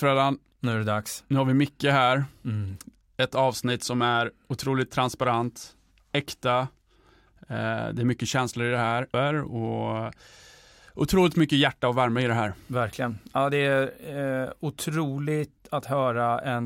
Freddan. Nu är det dags. Nu har vi Micke här. Mm. Ett avsnitt som är otroligt transparent, äkta. Eh, det är mycket känslor i det här. kamper och otroligt mycket hjärta och värme i det här. Verkligen. Ja, det är eh, otroligt att höra en